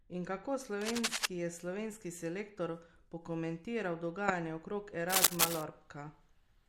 In kako slovenski je slovenski selektor pokomentiral dogajanje okrog Erazma Lorbka?